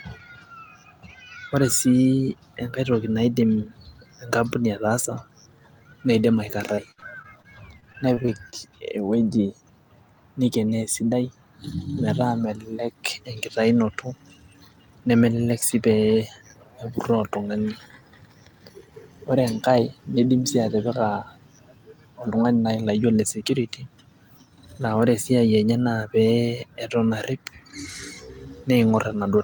ore sii enkae toki naidim enkampuni ataasa neidim aekarrai nepik ewueji neikenoo esidai metaa melelek enkitainoto nemelelek sii pee epurroo oltung'ani ore enkae neidim sii atipika oltung'ani naaji laijo ole security naa ore esiai enye naa pee eton arrip neing'orr enaduo